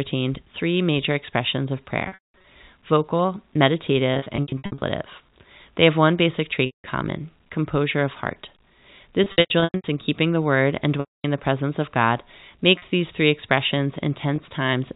retained three major expressions of prayer vocal, meditative, and contemplative. They have one basic trait common composure of heart. This vigilance in keeping the word and in the presence of God makes these three expressions intense times